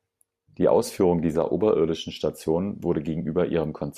Die Ausführung dieser oberirdischen Stationen wurde gegenüber ihrem Konzept